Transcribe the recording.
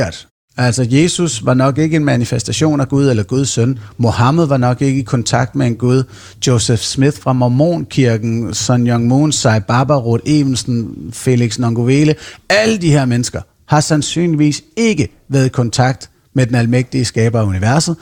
Altså, Jesus var nok ikke en manifestation af Gud eller Guds søn. Mohammed var nok ikke i kontakt med en Gud. Joseph Smith fra Mormonkirken, Son Young Moon, Sai Baba, Ruth Evensen, Felix Nongovele, alle de her mennesker har sandsynligvis ikke været i kontakt med den almægtige skaber af universet.